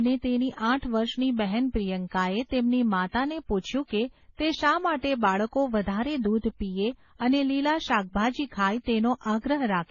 અને તેની આઠ વર્ષની બહેન પ્રિયંકાએ તેમની માતાને પૂછ્યું કે તે શા માટે બાળકો વધારે દૂધ પીએ અને લીલા શાકભાજી ખાય તેનો આગ્રહ રાખે